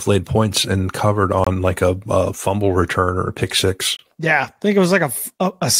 laid points and covered on like a, a fumble return or a pick six. Yeah, I think it was like a, a, a